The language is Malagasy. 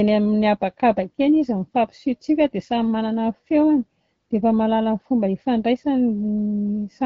eny amin'ny habakabaka eny no mifampisiotsioka dia samy manana ny feony, dia efa mahalala ny fomba hifandraisany ny